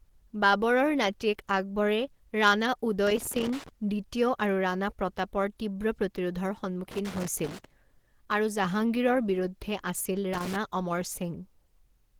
বাবৰৰ নাতিয়েক আকবৰে ৰাণা উদৈ সিং দ্বিতীয় আৰু ৰাণা প্ৰতাপৰ তীব্ৰ প্ৰতিৰোধৰ সন্মুখীন হৈছিল, আৰু জাহাংগীৰৰ বিৰুদ্ধে আছিল ৰাণা অমৰ সিং।